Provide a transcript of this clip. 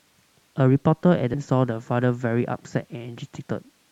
a reporter at the saw the father very upset and agitated